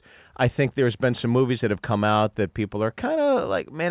I think there's been some movies that have come out that people are kind of like Man of